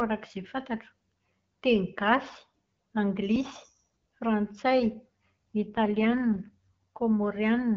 arak'izay fantatro. Teny gasy, anglisy, frantsay, italiana, komoriana,